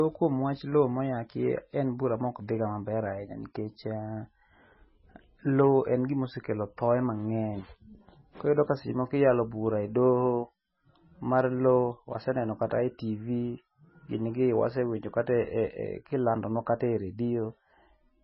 doho kuom lowo ma oyaki en bura ma ok dhiga maber ahinya, nikech lowo en gima osekelo thoye mang'eny koro ka seche moko iyalo bura e doho mar lowo waseneno kata e TV ginigi, wasewinjo kata kilando nua kata e redio,